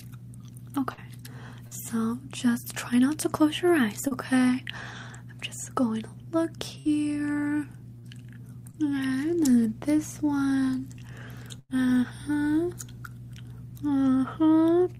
Okay. So just try not to close your eyes, okay? I'm just going to look here. And then this one. Uh huh. Uh huh.